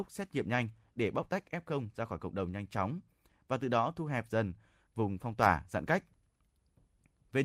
xét nghiệm nhanh để bóc tách F0 ra khỏi cộng đồng nhanh chóng và từ đó thu hẹp dần vùng phong tỏa giãn cách. Về